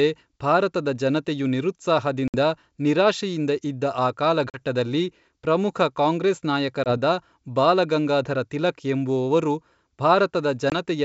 ಭಾರತದ ಜನತೆಯು ನಿರುತ್ಸಾಹದಿಂದ ನಿರಾಶೆಯಿಂದ ಇದ್ದ ಆ ಕಾಲಘಟ್ಟದಲ್ಲಿ ಪ್ರಮುಖ ಕಾಂಗ್ರೇಸ್‌ ನಾಯಕರಾದ ಬಾಲಗಂಗಾಧರ ತಿಲಕ್‌ ಎಂಬುವವರು ಭಾರತದ ಜನತೆಯನ್ನು